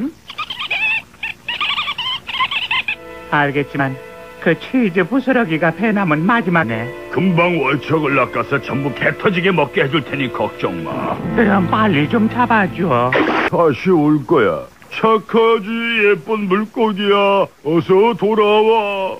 알겠지만 그 치즈 부스러기가 배 남은 마지막 식량이네. 금방 월척을 낚아서 전부 개 터지게 먹게 해줄 테니 걱정 마. 그럼 빨리 좀 잡아줘. 다시 올 거야. 착하지 예쁜 물고기야 어서 돌아와